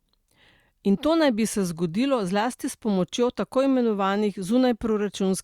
In to naj bi se zgodilo zlasti s pomočjo tako imenovanih zunajproračunskih